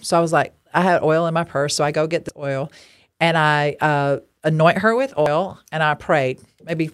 So I was like, I had oil in my purse, so I go get this oil, and I uh, anoint her with oil, and I prayed maybe